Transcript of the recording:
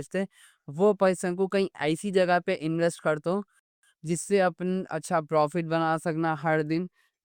بچتے، وہ پیسوں کو کائیں ایسی جگہ پے انویسٹ کرتا ہوں جس سے اپن اچھا پروفٹ بنا سکنا ہر دن